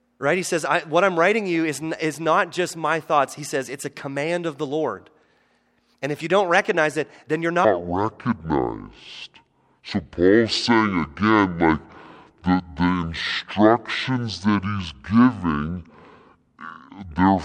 Right? He says, What I'm writing you is, is not just my thoughts. He says, It's a command of the Lord. And if you don't recognize it, then you're not recognized. So Paul's saying again, like the, the instructions that he's giving, eh, they're